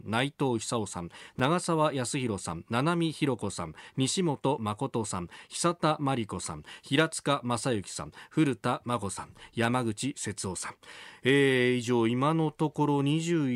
内藤久夫さん、長澤康弘さん七海博子さん、西本誠さん久田真理子さん平塚正幸さん古田真子さん山口節夫さん、えー、以上今のところ21